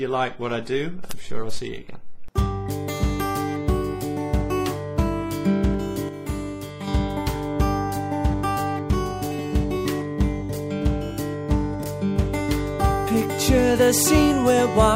you like what I do. I'm sure I'll see you again. scene we're